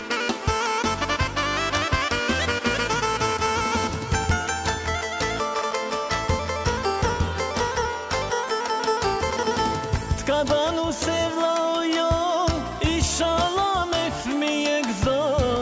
ka banu se vla o jo i la me fmi e gëzon